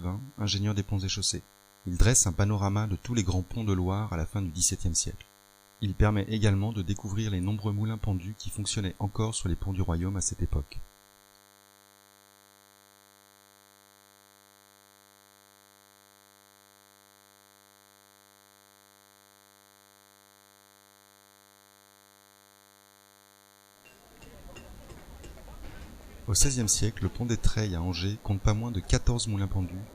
ingénieur des ponts et chaussées. Il dresse un panorama de tous les grands ponts de Loire à la fin du XVIIe siècle. Il permet également de découvrir les nombreux moulins pendus qui fonctionnaient encore sur les ponts du royaume à cette époque. Au XVIe siècle, le pont des Treilles à Angers compte pas moins de 14 moulins pendus